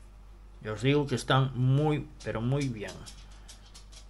Y os digo que están muy, pero muy bien.